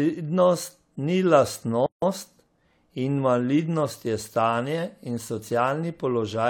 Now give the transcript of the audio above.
Invalidnost ni lastnost, invalidnost je stanje in socialni položaj,